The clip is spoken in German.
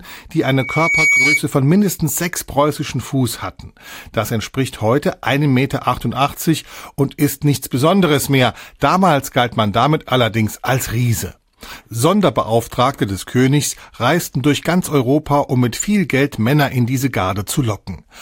die eine Körpergröße von mindestens sechs preußischen Fuß hatten. Das entspricht heute 1,88 Meter und ist nichts Besonderes mehr. Damals galt man damit allerdings als Riese. Sonderbeauftragte des Königs reisten durch ganz Europa, um mit viel Geld Männer in diese Garde zu locken.